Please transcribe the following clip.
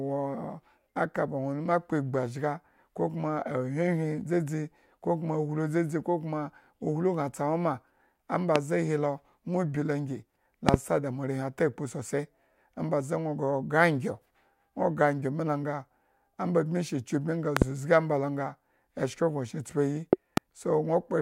woo aka nwo, ba ñaa makpo igbuzga. ko kuma uhlu ñaa tse mama mbaze ahi lo nwo bilo ngi la sa da moarewhi atakpu sosai ombaze nwo gre angyo la nga eshko shantpuayi so, nwo kpo